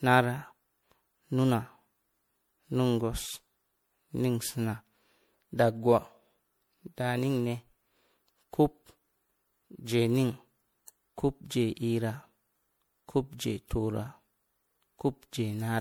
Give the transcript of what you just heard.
naraa, nunaa, nungwas, ningsiinaa, daggwaa, daningni, kub, kubje ning, kubje iira, kubje tooraa, kubje naraa,